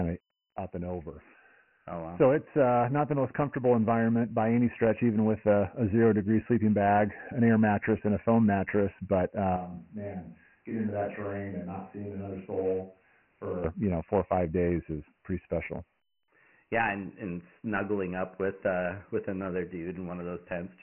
of up and over. Oh, wow. So it's uh, not the most comfortable environment by any stretch, even with a, a, zero degree sleeping bag, an air mattress, and a foam mattress. But um, man, getting into that terrain and not seeing another soul for you know four or five days is pretty special yeah, and, and snuggling up with uh with another dude in one of those tents,